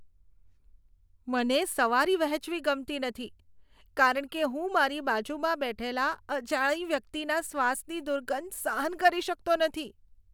મને સવારી વહેંચવી ગમતી નથી કારણ કે હું મારી બાજુમાં બેઠેલા અજાણી વ્યક્તિના શ્વાસની દુર્ગંધ સહન કરી શકતો નથી.